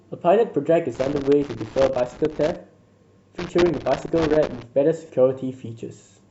a pilot project is under way to defer bicycle theft featuring a bicycle rack with better security features